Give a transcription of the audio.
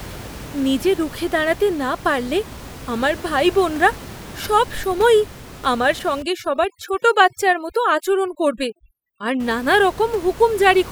নিজে রুখে দাঁড়াতে না পারলে আমার ভাইবোনরা সবসময়ই আমার সঙ্গে সবার ছোটো বাচ্চার মতো আচরণ করবে আর নানারকম হুকুম জারি